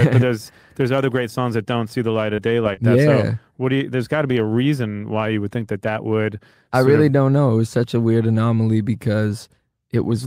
but, there's there's other great songs that don't see the light of day like that. Yeah. So what do you? There's got to be a reason why you would think that that would. I really of, don't know. It was such a weird anomaly because it was